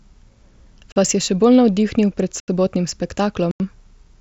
Vas je še bolj navdihnil pred sobotnim spektaklom?